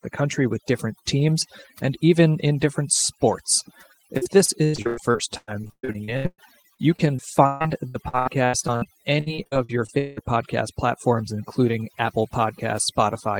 the country with different teams and even in different sports. If this is your first time tuning in, you can find the podcast on any of your favorite podcast platforms, including Apple Podcasts, Spotify,